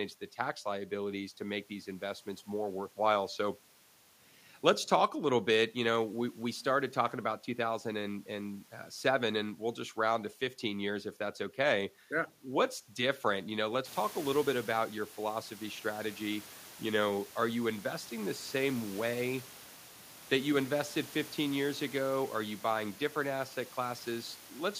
the tax liabilities to make these investments more worthwhile? So let's talk a little bit. You know, we, we started talking about 2007, uh, and we'll just round to 15 years if that's okay. Yeah. What's different? You know, let's talk a little bit about your philosophy, strategy. You know, are you investing the same way that you invested 15 years ago? Are you buying different asset classes? Let's